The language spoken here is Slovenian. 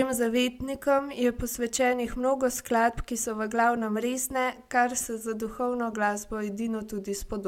zavetnikom je posvečenih mnogo skladb, ki so v glavnem resne, kar se za duhovno glasbo edino tudi